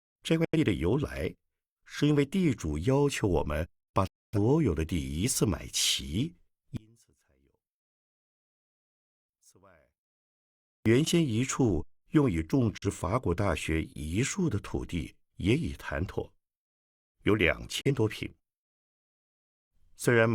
这块地的由来，是因为地主要求我们把所有的地一次买齐，因此才有。此外，原先一处用以种植法国大学一树的土地也已谈妥，有两千多平。虽然